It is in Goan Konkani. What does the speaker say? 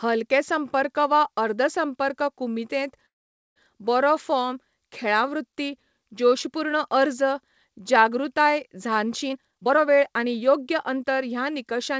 हलके संपर्क वा अर्द संपर्क कुमितेंत, बरो फॉर्म, खेळां वृत्ती, जोशपूर्ण अर्ज, जागृतायझानशिन, बरो वेळ आनी योग्य अंतर ह्या निकशांचेर